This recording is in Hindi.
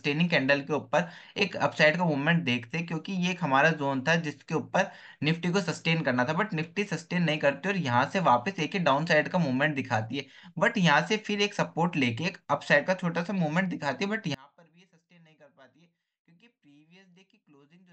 सस्टेनिंग कैंडल के ऊपर एक अपसाइड का मूवमेंट देखते क्योंकि ये एक हमारा जोन था जिसके ऊपर निफ्टी को सस्टेन करना था बट निफ्टी सस्टेन नहीं करती और यहाँ से वापस एक ही डाउन साइड का मूवमेंट दिखाती है बट यहाँ से फिर एक सपोर्ट लेके एक अपसाइड का छोटा सा मूवमेंट दिखाती है बट यहाँ पर भी ये सस्टेन नहीं कर पाती है क्योंकि प्रीवियस डे की क्लोजिंग जो